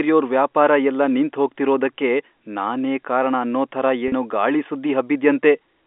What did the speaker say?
ಬೇರ್ಯೋರ್ ವ್ಯಾಪಾರ ಎಲ್ಲ ನಿಂತ್ಹೋಗ್ತಿರೋದಕ್ಕೆ ನಾನೇ ಕಾರಣ ಅನ್ನೋ ಥರ ಏನೋ ಗಾಳಿ ಸುದ್ದಿ ಹಬ್ಬಿದ್ಯಂತೆ,